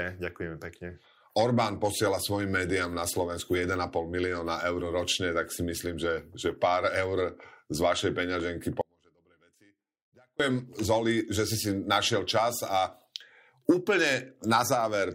Ďakujeme pekne. Orbán posiela svojim médiám na Slovensku 1,5 milióna eur ročne, tak si myslím, že, že pár eur z vašej peňaženky Ďakujem, Zoli, že si si našiel čas a úplne na záver,